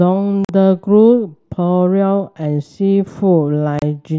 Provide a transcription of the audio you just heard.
Deodeok Gui Pulao and seafood Linguine